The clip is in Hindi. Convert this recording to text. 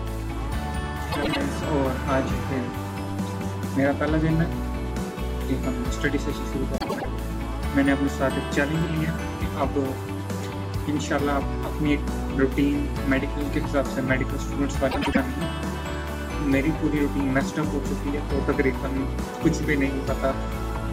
और आज फिर मेरा पहला दिन है एकदम स्टडी सेशन शुरू करना है तो। मैंने अपने साथ एक चैलेंज लिया अब इन आप अपनी एक रूटीन मेडिकल के हिसाब से मेडिकल स्टूडेंट्स वाली बनानी है मेरी पूरी रूटीन मेस्टअप हो चुकी है तो तकरीबन कुछ भी नहीं पता